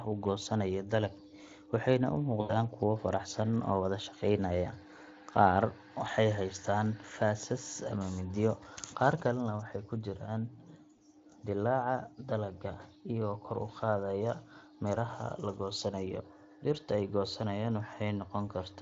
u goosanaya dalag, waxayna u muuqdaan kuwo faraxsan oo wada shaqaynaya. Qaar waxay haystaan faasas ama mindiyo, qaar kalena waxay ku jiraan dilaaca dalagga, iyagoo kor u qaadaya miraha la goosanayo. Dhirta ay goosanayaan waxay noqon kartaa